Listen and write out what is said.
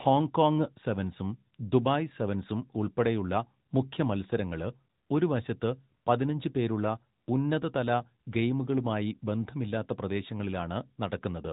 Hong Kong സെവൻസും Dubai സെവൻസും ഉൾപ്പെടെയുള്ള മുഖ്യ മത്സരങ്ങള്, ഒരു വശത്ത് പതിനഞ്ച് പേരുള്ള ഉന്നത തല ഗെയിമുകളുമായി ബന്ധമില്ലാത്ത പ്രദേശങ്ങളിലാണ് നടക്കുന്നത്.